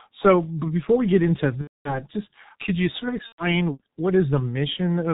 So, but before we get into that, just could you sort of explain what is the mission of